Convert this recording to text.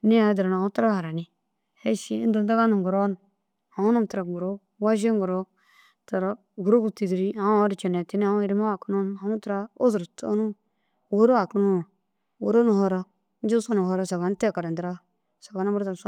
nii ai duro na aũ tira harani heši inta ntiganu ŋkiroo na aũ num tira woši nkiroo na tara gûrup tîdiri. Aũ aũ cinetinni aũ hirime hakunoo na wuru na hara ncusu na hara sahun te karantira sahun murdom